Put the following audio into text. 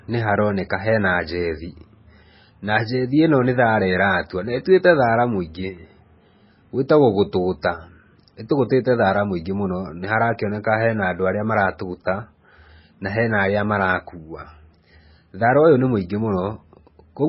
nĩ haroneka hena njethi, na njethi ĩno nĩ thaara ĩratua, na ĩtuĩte thaara mũingĩ. Gwĩtagwo gũtũgũta, ĩtũgũtĩte thara mũingĩ mũno. Nĩ harakĩoneka hena andũ arĩa maratũgũta, na hena arĩa marakua. Thaara ũyũ nĩ mũingĩ mũno, kwoguo